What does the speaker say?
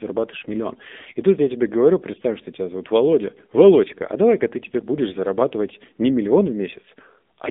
зарабатываешь миллион. И тут я тебе говорю, представь, что тебя зовут Володя. Володька, а давай-ка ты теперь будешь зарабатывать не миллион в месяц, а